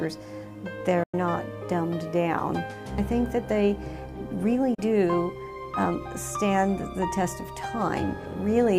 They're not dumbed down. I think that they really do um, stand the test of time. Really